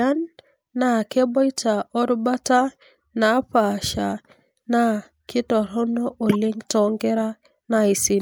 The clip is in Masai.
na keboita orubata napaasha na kitorono oleng tonkera naisini.